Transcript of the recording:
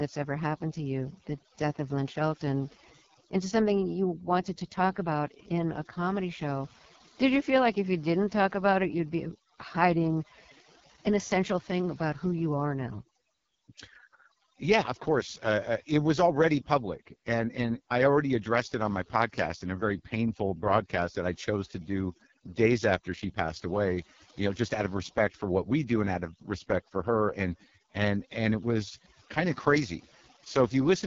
that's ever happened to you, the death of Lynn Shelton, into something you wanted to talk about in a comedy show? Did you feel like if you didn't talk about it, you'd be hiding an essential thing about who you are now? Yeah, of course. Uh, uh, it was already public, and and I already addressed it on my podcast in a very painful broadcast that I chose to do days after she passed away. You know, just out of respect for what we do and out of respect for her, and and and it was kind of crazy. So if you listen